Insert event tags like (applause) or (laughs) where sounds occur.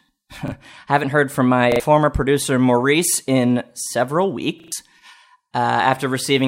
(laughs) haven't heard from my former producer Maurice in several weeks uh, after receiving